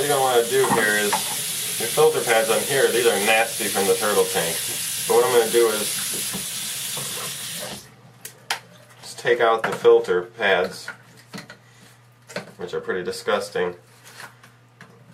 you're going to want to do here is, your filter pads on here, these are nasty from the turtle tank. But what I'm going to do is, just take out the filter pads, which are pretty disgusting,